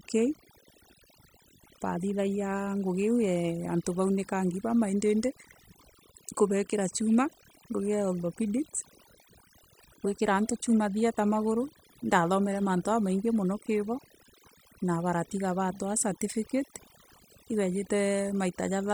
UK, bathithagia ngûgi iû ja. Antû baûnikangi ba maindindi, kûbekira chûma, ngûgi ya orthopindix. Gûikira antû chûma thieta magûrû, indathomere mantû jamaingi mûno kiibo, na baratya batwaa certificate. Ibesire maita jatharû